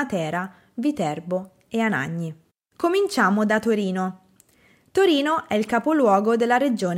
Matera, Viterbo e Anagni. Cominciamo da Torino. Torino è il capoluogo della regione